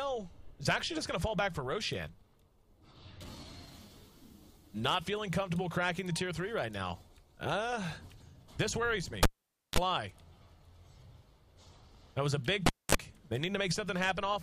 TL is actually just going to fall back for Roshan. Not feeling comfortable cracking the Tier 3 right now. Uh, this worries me. lie. That was a big pick. They need to make something happen off